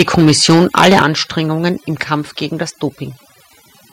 die Kommission alle Anstrengungen im Kampf gegen das Doping.